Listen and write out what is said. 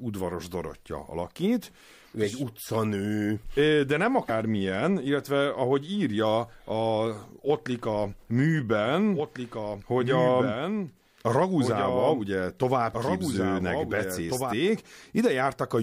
udvaros Dorottya alakít. Ő egy utcanő. De nem akármilyen, illetve ahogy írja a a műben, hogy a Raguzába ugye továbbképzőnek becézték, ide jártak a